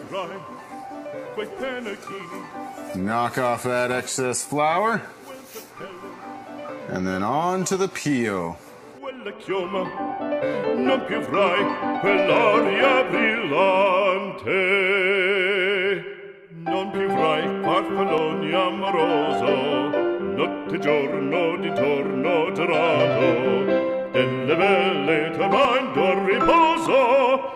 quei knock off that excess flour and then on to the peel quella chioma non più quell'aria brillante non più amoroso notte giorno